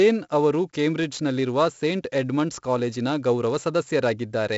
ಸೇನ್ ಅವರು ಕೇಂಬ್ರಿಡ್ಜ್ ನಲ್ಲಿರುವ Saint Edmund's ಕಾಲೇಜಿನ ಗೌರವ ಸದಸ್ಯರಾಗಿದ್ದಾರೆ.